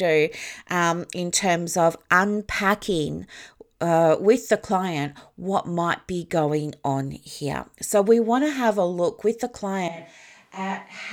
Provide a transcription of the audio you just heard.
do um, in terms of unpacking uh, with the client what might be going on here. So, we want to have a look with the client at